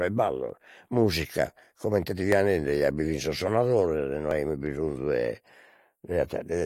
sos ballos, musica comente ti fiat nende già bi fin sos sonadores, no aimus bisonzu 'e de de